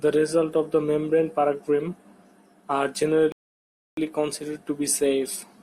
The results of the membrane paradigm are generally considered to be "safe".